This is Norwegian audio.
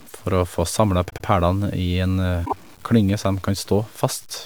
For å få samla pælene i en klynge så dem kan stå fast.